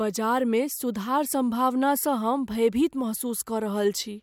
बजार मे सुधार सम्भावना स हम भयभीत महसूस क रहल छी